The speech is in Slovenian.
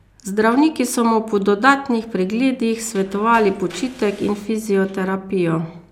Zdravniki so mu po dodatnih pregledih svetovali počitek in fizioterapijo.